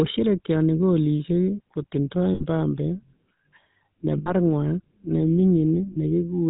Kosherekeoni kolisiek kotindoi Mbappe nebarng'wa neming'in nekikuree